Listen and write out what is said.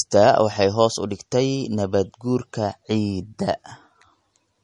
waxay hoos u dhigtay nabaad-guurka ciidda.